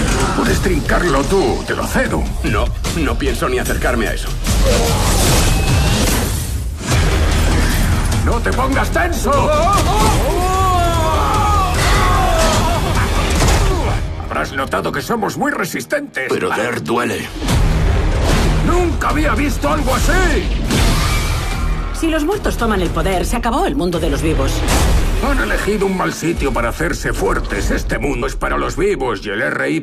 Puedes trincarlo tú, te lo cedo. No, no pienso ni acercarme a eso. ¡No te pongas tenso! ¡Oh, que somos muy resistentes. Pero doler duele. ¡Nunca había visto algo así! Si los muertos toman el poder, se acabó el mundo de los vivos. Han elegido un mal sitio para hacerse fuertes. Este mundo es para los vivos y el